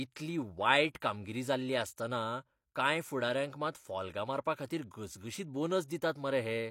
इतली वायट कामगिरी जाल्ली आसतना कांय फुडाऱ्यांक मात फॉल्गां मारपाखातीर घसघशीत बोनस दितात मरे हे.